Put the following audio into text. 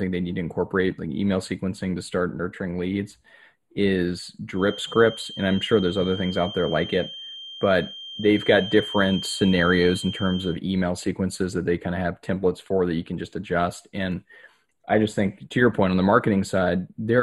they need to incorporate like email sequencing to start nurturing leads is drip scripts and i'm sure there's other things out there like it but they've got different scenarios in terms of email sequences that they kind of have templates for that you can just adjust and i just think to your point on the marketing side there